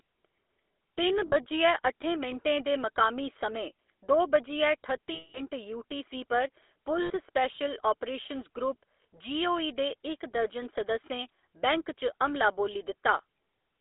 ति'न्न बज्जियै अट्ठें मिंटें दे मकामी समें, दो बज्जियै ठत्ती मिंट यूटीसी पर पुलस स्पेशल अपरेशंस ग्रुप, जीओई दे इक दर्जन सदस्यें बैंक च हमला बोल्ली दित्ता।